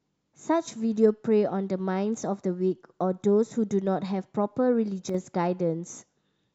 such video prey on the minds of the weak or those who do not have proper religious guidance